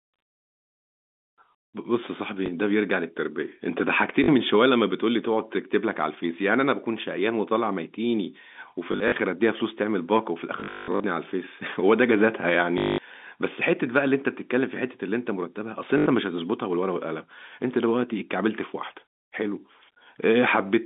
بص يا صاحبي ده بيرجع للتربية انت ضحكتني من شوية لما بتقولي تقعد تكتب لك على الفيس يعني انا بكون شقيان وطالع ميتيني وفي الاخر اديها فلوس تعمل باقة وفي الاخر تشردني على الفيس هو ده جزاتها يعني بس حتة بقى اللي انت بتتكلم في حتة اللي انت مرتبها اصل انت مش هتظبطها بالورقة والقلم انت دلوقتي اتكعبلت في واحدة حلو اه حبيتها